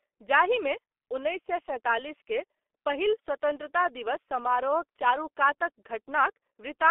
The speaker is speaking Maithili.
जाहिमे उन्नैस सए सैंतालिस के पहिल स्वतन्त्रता दिवस समारोहक चारूकातक घटनाक वृतान्त